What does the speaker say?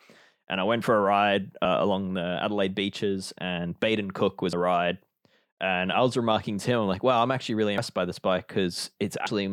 And I went for a ride uh, along the Adelaide beaches, and Baden Cooke was the ride and I was remarking to him, like, wow, I'm actually really impressed by this bike because it's actually